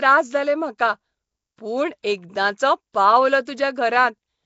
त्रास जाले म्हाका, पूण एकदांचो पावलो तुज्या घरांत,